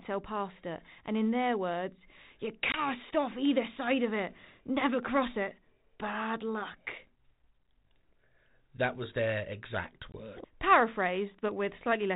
sail past it, and in their words, you cast off either side of it. Never cross it. Bad luck. That was their exact word. Paraphrased, but with slightly less